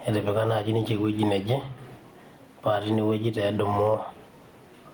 etipika ninche ewoi neje paa tinewueji epuku